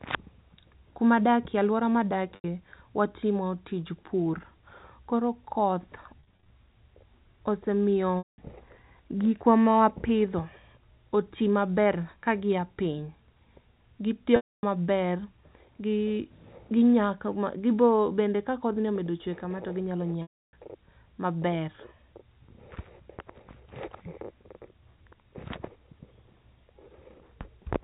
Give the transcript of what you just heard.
kuma adakie aluora madakie watimo tij pur koro koth osemiyo gikwa ma wapidho otii maber kaa gia piny gidongo maber gi nyak ma gibo kende ka kodhni omedo chwe kama to gimedo nyak maber.